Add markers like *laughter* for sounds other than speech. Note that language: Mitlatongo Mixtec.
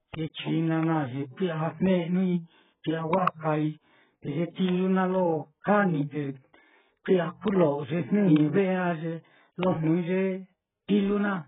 *noise* ye china naá xi kui'ya jne'nui, kui'ya wa'a kāāi te ye tilu naá lo kāā nii te kui'ya kulo'o ye jniñi ve'e á lo jni ye tilu naá.